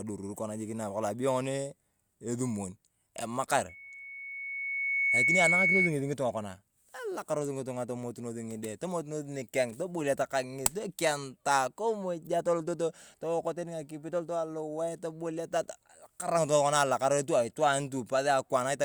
adurur nakolong abeyo ng’oni esumun. Emakar, lakini anang’a kinosi ng'itung'a konaa, tolakaros ng'itung'a, tomotunos ng’ide nikeng toboliata kang’es, tokenita, toloto teni towoko teni ng’akipi, toloto teni alowae toboliata, alakara tu aitwaan